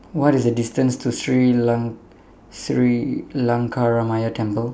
What IS The distance to Sri Long Sri Lankaramaya Temple